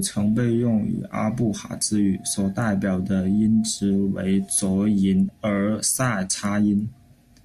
曾被用于阿布哈兹语，所代表的音值为浊龈腭塞擦音。